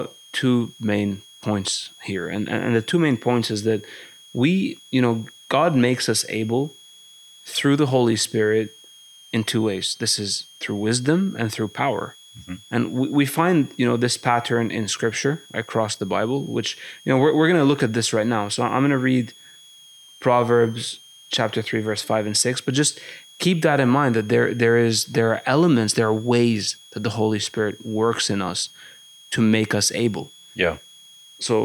about two main points here, and and the two main points is that we you know God makes us able through the Holy Spirit in two ways. This is through wisdom and through power. Mm-hmm. And we, we, find, you know, this pattern in scripture across the Bible, which, you know, we're, we're going to look at this right now. So I'm going to read Proverbs chapter 3, verse 5 and 6, but just keep that in mind that there, there is, there are elements, there are ways that the Holy Spirit works in us to make us able. Yeah. So